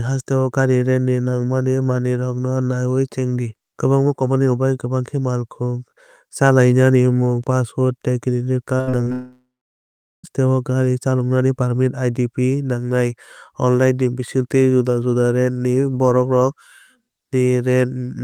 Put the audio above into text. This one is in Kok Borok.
hasteo gari rent ni nangmani manwirokno naiwi chengdi. Kwbangma company rokni bagwi kaham khe malkhung chalainani mung passport tei credit card nangnai. hasteo gari chalainani permit IDP nangnai. Online ni bisingtwi juda juda rent ni borokrok ni rang